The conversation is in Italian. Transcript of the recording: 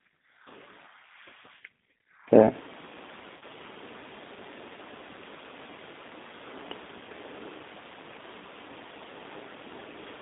Sì.